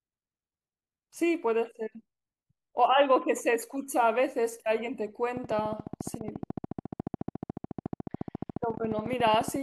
Sí, puede ser. O algo que se escucha a veces, que alguien te cuenta, sí. Pero bueno, mira, así